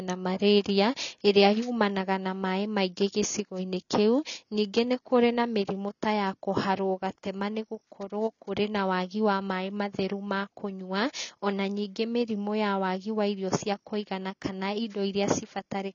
na malaria ĩrĩa yumanaga na maaĩ maingĩ gĩcigo-inĩ kĩu, ningĩ nĩkũrĩ mĩrimũ ta ya kũharwo gatema, nĩgũkorwo kũrĩ na wagi wa maaĩ matheru, makunyua, ona ningĩ mĩrimũ ya wagi wa irio cia kũigana, kana indo iria cibatarĩkanaga